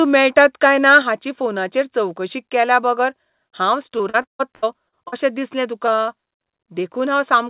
मेळटात काय ना हाची फोनाचेर चवकशी केल्याबगर हांव स्टोरांत वतलों अशें दिसलें तुकां, देखून हांव सामको